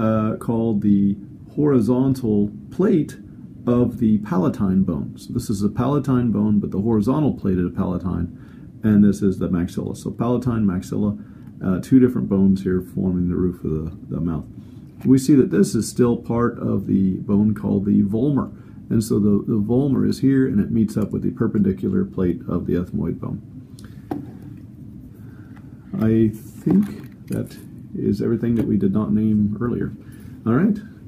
uh, called the horizontal plate of the palatine bone. So this is a palatine bone, but the horizontal plate of the palatine and this is the maxilla. So palatine, maxilla, uh, two different bones here forming the roof of the, the, mouth. We see that this is still part of the bone called the vomer. And so the, the vomer is here and it meets up with the perpendicular plate of the ethmoid bone. I think that is everything that we did not name earlier. All right,